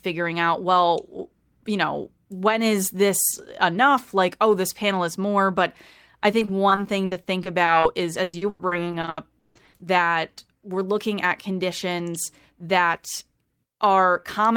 figuring out well you know when is this enough? Like, oh, this panel is more. But I think one thing to think about is, as you were bringing up, that we're looking at conditions that are common